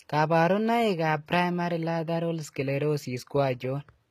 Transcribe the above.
Kabarunoik ab Primary lateral sclerosis ko achon?